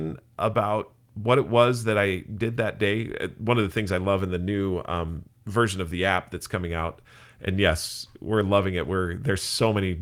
about what it was that I did that day. Uh, one of the things I love in the new um, version of the app that's coming out, and yes, we're loving it. We're there's so many